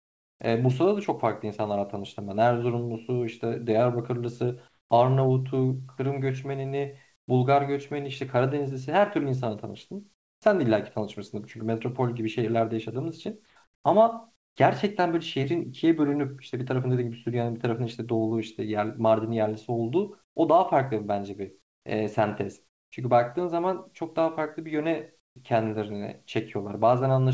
E, Bursa'da da çok farklı insanlarla tanıştım ben. Erzurumlusu, işte Diyarbakırlısı, Arnavut'u, Kırım göçmenini, Bulgar göçmeni, işte Karadenizlisi her türlü insanla tanıştım. Sen de illaki tanışmışsındır çünkü metropol gibi şehirlerde yaşadığımız için. Ama gerçekten böyle şehrin ikiye bölünüp işte bir tarafın dediğim gibi Süryani, bir tarafın işte Doğulu, işte yer, Mardin yerlisi olduğu o daha farklı bence bir e, sentez. Çünkü baktığın zaman çok daha farklı bir yöne kendilerini çekiyorlar. Bazen